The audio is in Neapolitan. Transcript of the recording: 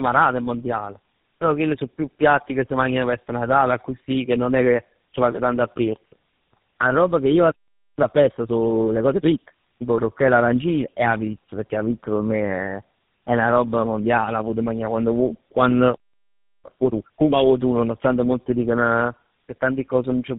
calamarata è mondiale. Però chell so più piatti che s' magnan verso Natale accussì, che non è ca c' vag tant appriess. 'A robb che io vado appresso song 'e robbe fritte, tipo 'o crocchè e l'arancino, e 'a pizz. Pecchè 'a pizz p' me è 'na robb mondiale, t' può magnà quann ne vuò, quann vuò tu, comm' 'a vuò tu, nonostante molti dicono che tanti cos nun c'